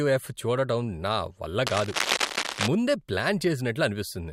చూడటం నా వల్ల కాదు. ముందే ప్లాన్ చేసినట్లు అనిపిస్తుంది.